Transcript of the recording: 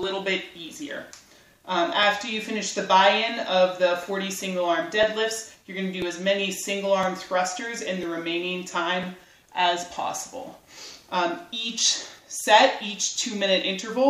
little bit easier. Um, after you finish the buy-in of the 40 single arm deadlifts, you're going to do as many single arm thrusters in the remaining time as possible. Um, each set, each two minute interval,